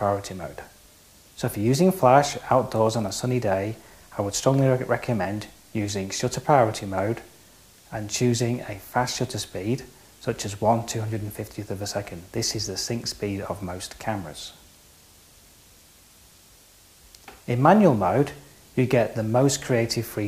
priority mode. So if you're using flash outdoors on a sunny day, I would strongly recommend using shutter priority mode and choosing a fast shutter speed such as 1 250th of a second. This is the sync speed of most cameras. In manual mode, you get the most creative freedom.